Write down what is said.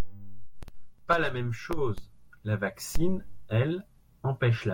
Pas la même chose … La vaccine, elle, empêche la